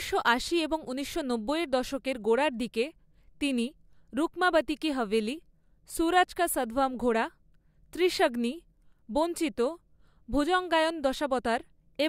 ঊনিশশো আশি এবং ঊনিশশো নব্বইয়ের দশকের গোড়ার দিকে তিনি রুকমাবতী কি হাভেলি, সুরজ কা সাতভান ঘোড়া, ত্রিশগ্নি, বঞ্চিত, ভুজঙ্গায়ন দশাবতার